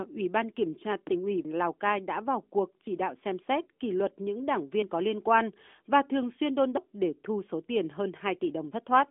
Ủy ban Kiểm tra tỉnh ủy Lào Cai đã vào cuộc chỉ đạo xem xét kỷ luật những đảng viên có liên quan và thường xuyên đôn đốc để thu số tiền hơn 2 tỷ đồng thất thoát.